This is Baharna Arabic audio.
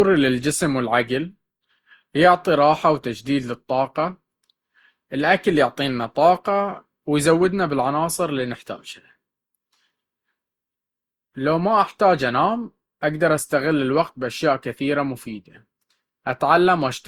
للجسم والعقل، يعطي راحة وتجديد للطاقة. الأكل يعطينا طاقة ويزودنا بالعناصر اللي نحتاجها. لو ما أحتاج أنام، أقدر أستغل الوقت بأشياء كثيرة مفيدة، أتعلم